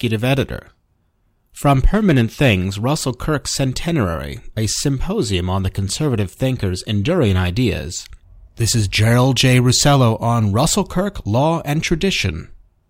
editor. From Permanent Things, Russell Kirk's Centenary, a symposium on the conservative thinker's enduring ideas. This is Gerald J. Russello on Russell Kirk, Law and Tradition.